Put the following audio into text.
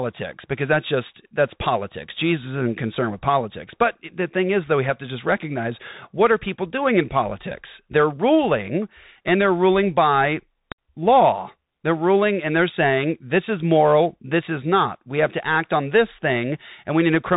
politics because that's just that's politics. Jesus isn't concerned with politics. But the thing is, though, we have to just recognize what are people doing in politics? They're ruling and they're ruling by law. They're ruling and they're saying, this is moral, this is not. We have to act on this thing and we need to